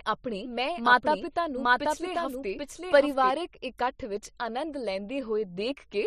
ਮੈਂ ਆਪਣੇ ਮਾਤਾ ਪਿਤਾ ਨੂੰ ਪਿਛਲੇ ਹਫ਼ਤੇ ਪਰਿਵਾਰਕ ਇਕੱਠ ਵਿੱਚ ਆਨੰਦ ਲੈਂਦੇ ਹੋਏ ਦੇਖ ਕੇ